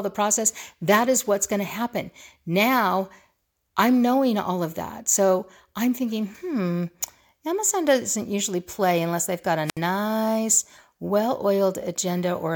the process. That is what's going to happen. Now, I'm knowing all of that. So I'm thinking, hmm, Amazon doesn't usually play unless they've got a nice, well oiled agenda or